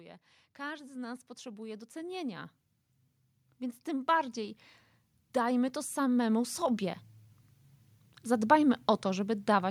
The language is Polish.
Każdy z nas potrzebuje docenienia. Więc tym bardziej dajmy to samemu sobie. Zadbajmy o to, żeby dawać